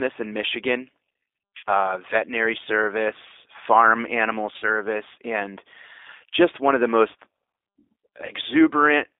in Michigan, uh, veterinary service, farm animal service, and just one of the most exuberant,